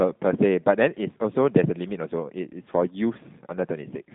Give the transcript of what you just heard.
per per se but then is also there's a limit also it is for use under twenty six